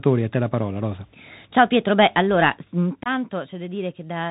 A te la parola, Rosa. Ciao Pietro, beh allora intanto c'è da dire che da